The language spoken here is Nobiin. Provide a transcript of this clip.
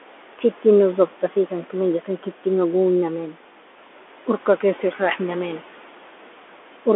kitni zabtafikan ken minja ken kitinga gonjamin orka ken serahnamin